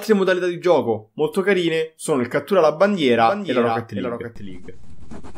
modalità di gioco molto carine sono il cattura alla bandiera e la Rocket League.